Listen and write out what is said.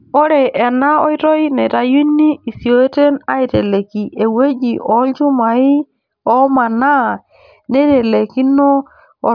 Ore ena oitoi naitayuni isiooten aaiteleki ewueji ooilchumaai oomanaa neiteleikino